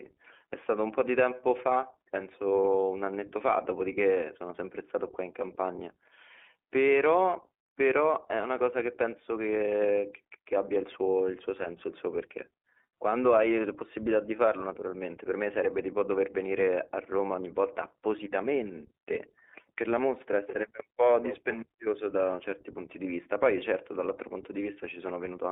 è stato un po' di tempo fa, penso un annetto fa, dopodiché sono sempre stato qua in campagna. Però, però è una cosa che penso che, che- che abbia il suo, il suo senso, il suo perché. Quando hai la possibilità di farlo, naturalmente, per me sarebbe tipo dover venire a Roma ogni volta appositamente per la mostra, e sarebbe un po' dispendioso da certi punti di vista. Poi, certo, dall'altro punto di vista ci sono venuto